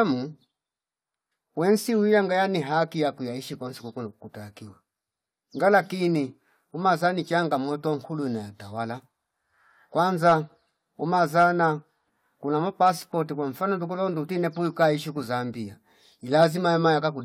wensi wia goyani haki ya kuyaishi kwesi kukulo kukutakiwa ngala kini umazani changamoto nkulu nantaya wala kwanza umazana kuno mu paspoti kwa mfano ndukulo nduti nepuyu kaishi kuzambia ilazima yamayaka